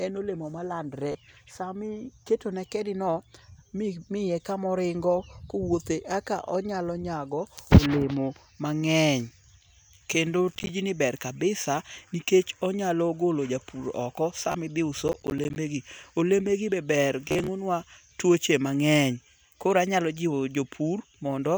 en olemo malandre samiketone kedino mimiye kamoringo kowuothe aka onyalo nyago olemo mang'eny. Kendo tijni ber kabisa nikech onyalo golo japur oko samidhiuso olembegi. Olembegi be ber geng'onwa tuoche mang'eny, koro anyalo jiwo jopur mondo